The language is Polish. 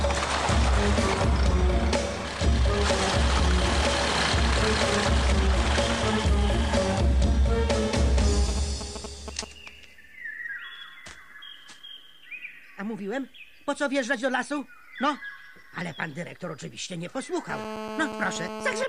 co wjeżdżać do lasu? No, ale pan dyrektor oczywiście nie posłuchał. No, proszę,